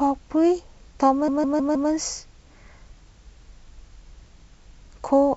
Koh Pui Thomas Koh